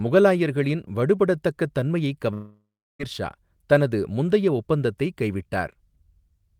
முகலாயர்களின் வடுபடத்தக்கத் தன்மையைக் ஷேர்ஷா தனது முந்தைய ஒப்பந்தத்தை கைவிட்டார்.